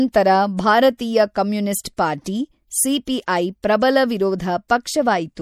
ನಂತರ ಭಾರತೀಯ communist party, CPI ಪ್ರಬಲ ವಿರೋಧ ಪಕ್ಷವಾಯಿತು.